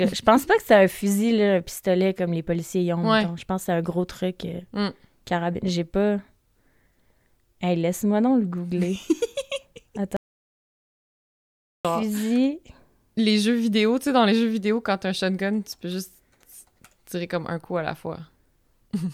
cas, je pense pas que c'est un fusil, un pistolet comme les policiers y ont. Je pense que c'est un gros truc. Euh, mm. Carabine. J'ai pas. Hey, laisse-moi non le googler. Attends. genre. Fusil. Les jeux vidéo, tu sais, dans les jeux vidéo, quand t'as un shotgun, tu peux juste tirer comme un coup à la fois.